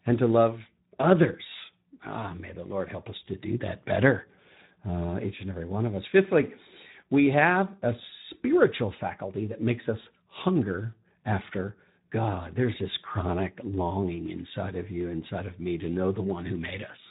and to love others. Ah, may the Lord help us to do that better, uh, each and every one of us. Fifthly, we have a spiritual faculty that makes us hunger after God. There's this chronic longing inside of you, inside of me, to know the one who made us.